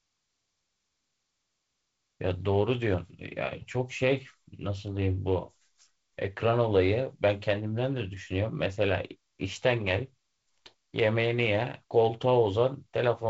Ya doğru diyor. Ya çok şey nasıl diyeyim bu ekran olayı ben kendimden de düşünüyorum. Mesela işten gel, yemeğini ye, koltuğa uzan,